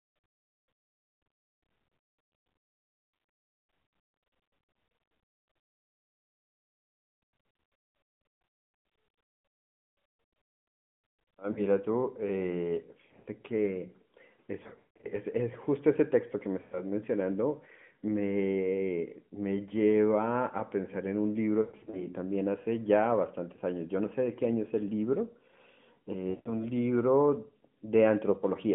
Ah, mira tú, eh, fíjate que eso que es, es justo ese texto que me mencionando me, me lleva a pensar en un libro que leí también hace ya bastantes años. Yo no sé de qué año es el libro. eh, un libro de antropología.